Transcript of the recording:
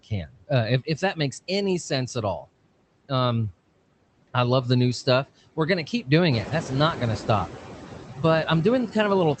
can, uh, if if that makes any sense at all. Um, I love the new stuff. We're gonna keep doing it. That's not gonna stop. But I'm doing kind of a little